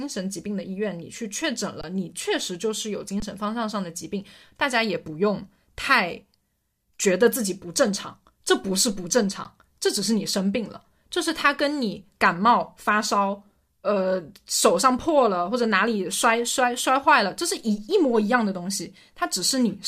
神疾病的医院，你去确诊了，你确实就是有精神方向上的疾病，大家也不用太觉得自己不正常，这不是不正常，这只是你生病了，就是它跟你感冒发烧。呃，手上破了，或者哪里摔摔摔坏了，这是一一模一样的东西，它只是你